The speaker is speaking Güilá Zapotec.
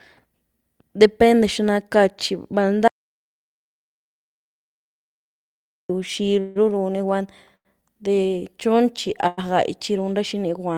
Depende xina cad tchi, val ndaá zirú runny guand, de xhon xhi gai xhi run ra xini guand.